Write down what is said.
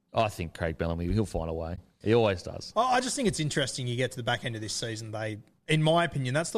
I think Craig Bellamy he'll find a way. He always does. I just think it's interesting. You get to the back end of this season, they, in my opinion, that's the